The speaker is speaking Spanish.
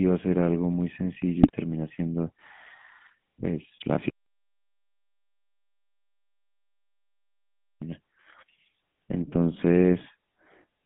iba a ser algo muy sencillo y termina siendo, pues, la fiesta piscina. Entonces,